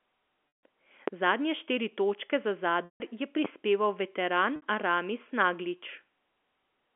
Zadnje štiri točke za Zadar je prispeval veteran Aramis Naglić.